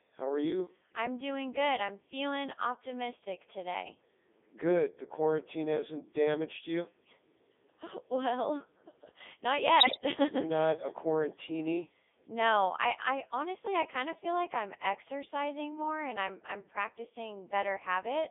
How are you? I'm doing good. I'm feeling optimistic today. Good. The quarantine hasn't damaged you? well, not yet. You're not a quarantini. No, I, I honestly I kind of feel like I'm exercising more and I'm I'm practicing better habits